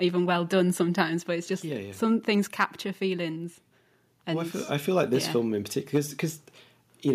even well done sometimes, but it's just yeah, yeah. some things capture feelings. And, well, I, feel, I, feel, like this yeah. film in particular, because you